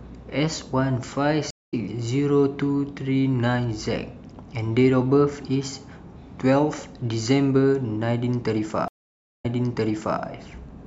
S one five six Zero two three nine Z and Date of birth IS twelve December nineteen thirty five